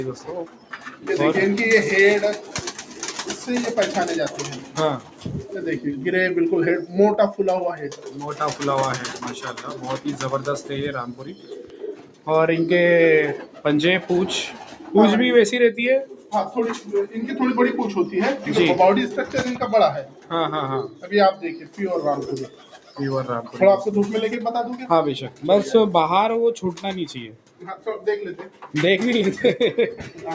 दोस्तों इनकी ये हेड इससे ये पहचाने जाते हैं हाँ देखिए गिरे बिल्कुल हेड मोटा फुला हुआ है मोटा फुला हुआ है माशाल्लाह बहुत ही ज़बरदस्त है ये रामपुरी और इनके पंजे पूछ पूछ हाँ। भी वैसी रहती है हाँ थोड़ी इनकी थोड़ी बड़ी पूछ होती है बॉडी स्ट्रक्चर इनका बड़ा है हाँ हाँ हाँ अभी आप देखिए प्योर रामपुरी प्योर रामपुरी थोड़ा आपको धूप में लेके बता दूंगे हाँ बेशक बस बाहर वो छूटना नहीं चाहिए हाँ, तो देख लेते देख भी लेते